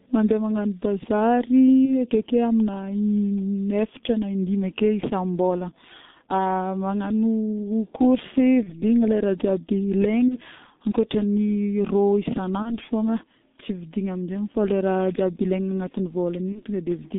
Mandeha magnano bazary akeke amina in'eftra na in-dimy ake isam-bolagna˂hesitation˃ magnano course, vidigna le raha jiaby ilaigny ankoatry ny rô isan'andro fôgna tsy vidigna amin-jegny fô le raha jiaby ilaigny agnatin'ny vôlagna tonga de vidigna